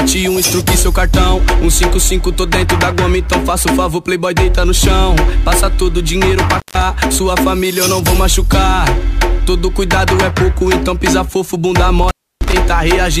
171 estruque seu cartão 155 tô dentro da goma Então faça o favor, playboy deita no chão Passa todo o dinheiro pra cá Sua família eu não vou machucar Todo cuidado é pouco, então pisa fofo, bunda mole tenta reagir,